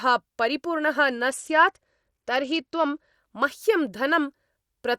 परिपूर्णः न स्यात् तर्हि त्वं मह्यं धनं